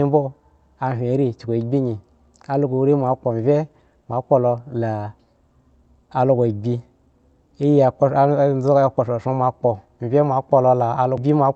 mbo a hwen rii chuhu agbi gi. algo rii moa kpo mrye moa kpola algo agbi eyi agbro azabu agbrorhorhon moa kpo mrge moa kpo lo la algo mrye moa